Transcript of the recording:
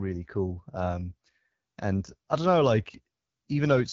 really cool um and i don't know like even though it's